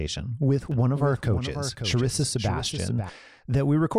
with one of our coaches, Sharissa Sebastian, that we recorded